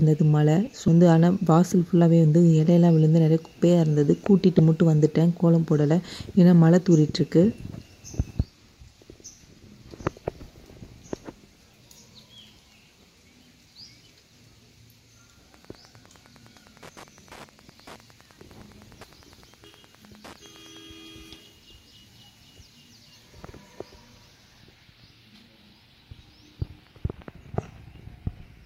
இருந்தது மழை ஸோ வந்து ஆனால் வாசல் ஃபுல்லாகவே வந்து இலையெல்லாம் விழுந்து நிறைய குப்பையாக இருந்தது கூட்டிகிட்டு மட்டும் வந்துட்டேன் கோலம் போடலை ஏன்னா மழை தூரிட்டுருக்கு